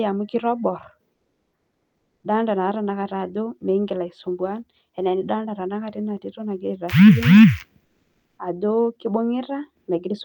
kitobor mikingil aisumbua idol ajo kibungita ehira